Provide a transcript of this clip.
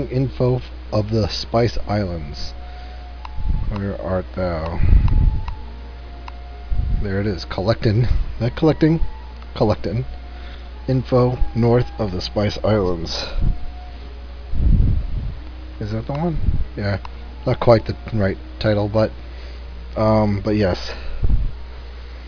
Info of the Spice Islands." Where art thou? There it is, collecting. Not collecting, collecting. Info north of the Spice Islands. Is that the one? Yeah, not quite the right title, but um, but yes.